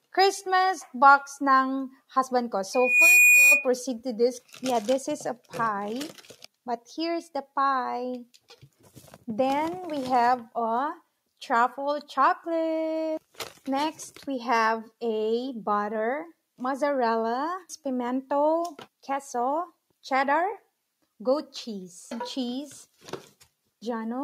Christmas box ng husband ko. So first, we'll proceed to this. Yeah, this is a pie. But here's the pie. Then we have a truffle chocolate. Next, we have a butter, mozzarella, pimento, queso, cheddar, goat cheese, cheese, Jano,